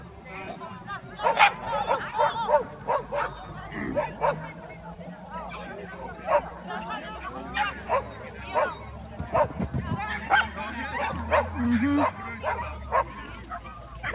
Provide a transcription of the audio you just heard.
Mm-hmm.